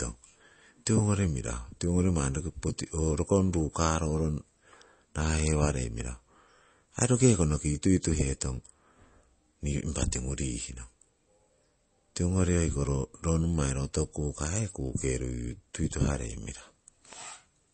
Tiwongori mirahu, tiwongori oh rokon ru karorong raa'hewarei mirahu. Aii rokeko noki tuituetong nii impa tingu rihnong. Tiwongori rokoh nommai ro toku kukah aii kukeruihu tui tuarei mirahu.